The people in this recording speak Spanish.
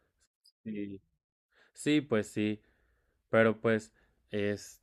sí. Sí, pues sí, pero pues este